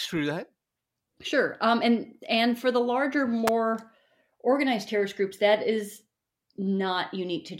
through that? Sure. Um, and and for the larger, more organized terrorist groups, that is not unique to